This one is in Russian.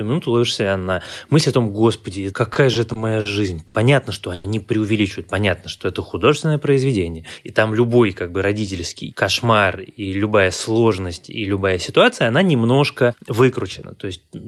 минуту ловишь себя на мысль о том, господи, какая же это моя жизнь. Понятно, что они преувеличивают, понятно, что это художественное произведение, и там любой как бы родительский кошмар и любая сложность и любая ситуация, она немножко выкручена. То есть